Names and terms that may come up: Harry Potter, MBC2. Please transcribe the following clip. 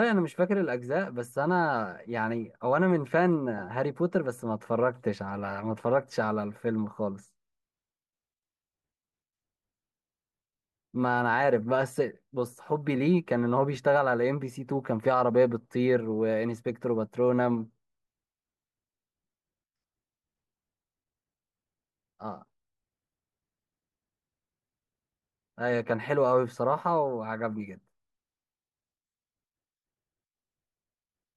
انا مش فاكر الاجزاء بس انا يعني او انا من فان هاري بوتر بس ما اتفرجتش على ما اتفرجتش على الفيلم خالص ما انا عارف بس بص حبي ليه كان ان هو بيشتغل على ام بي سي 2 كان في عربيه بتطير وانسبكتور باترونم اه ايوه كان حلو قوي بصراحه وعجبني جدا